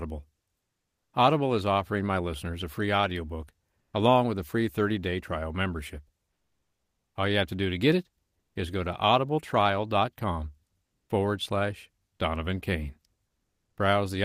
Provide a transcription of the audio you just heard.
Audible. Audible is offering my listeners a free audiobook along with a free 30 day trial membership. All you have to do to get it is go to audibletrial.com forward slash Donovan Kane. Browse the